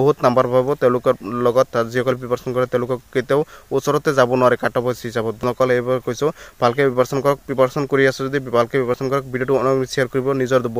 বহুত নাম্বাৰ পাব তেওঁলোকৰ লগত যিসকলে প্ৰিপাৰেশ্যন কৰে তেওঁলোকক কেতিয়াও ওচৰতে যাব নোৱাৰে কাট অফ হিচাপত বন্ধুসকল এইবাৰ কৈছোঁ ভালকৈ প্ৰিপাৰেশ্যন কৰক প্ৰিপাৰেশ্যন কৰি আছোঁ যদি ভালকৈ প্ৰিপাৰেশ্যন কৰক ভিডিঅ'টো অনলাইন শ্বেয়াৰ কৰিব নিজৰ